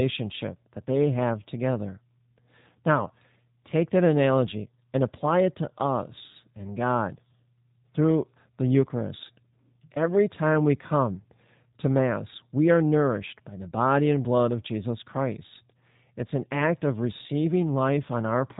relationship that they have together. Now, take that analogy and apply it to us and God through the Eucharist. Every time we come to Mass, we are nourished by the body and blood of Jesus Christ. It's an act of receiving life on our